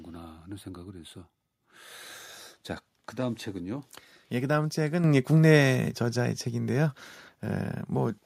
되는구나 하는 생각을 해서 자 그다음 책은요? 예, 그다음 책은 국내 저자의 책인데요. 에, 뭐